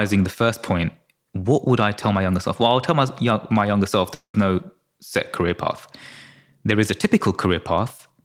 the first point, what would I tell my younger self? Well, I'll tell my, young, my younger self there no set career path. There is a typical career path.